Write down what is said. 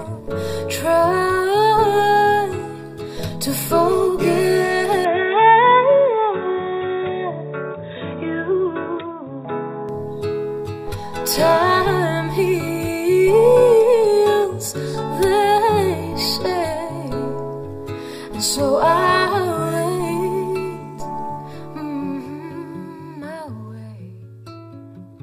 so i wait. Mm -hmm, i wait.